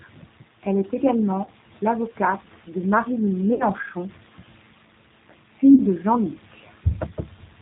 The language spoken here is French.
Elle est également l'avocate de Maryline Mélenchon, fille de Jean-Luc.